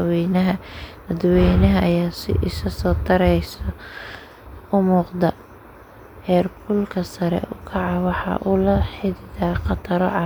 dadweynaha ayaa si isa soo taraysa u muuqda, heerkulka sare u kacaa waxa uu la xidhiidha khataro